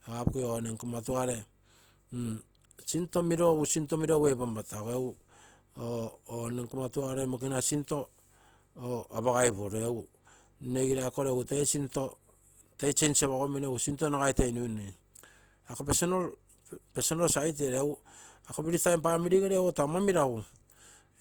Apo kui o nne nkomma tuare sinto miro egu sinto punpatago or nne nkomma tuare mokinasi sinto apagaipuro, nne igirai koro toi sinto change eromino egu sinto toi nuinui. Ako personal side ere egu free time papirogego taa ama meragu